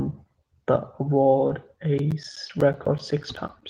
the award a record six times.